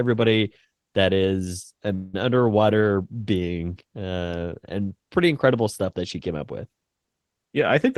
everybody that is an underwater being uh, and pretty incredible stuff that she came up with. Yeah, I think the